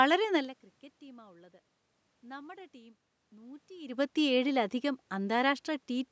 വളരെ നല്ല ക്രിക്കറ്റ് ടീമാ ഉള്ളത്. നമ്മടെ ടീം നൂറ്റി ഇരുപത്തിയേഴിലധികം അന്താരാഷ്ട്ര ടി